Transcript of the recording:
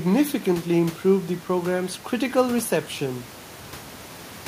significantly improved the program's critical reception.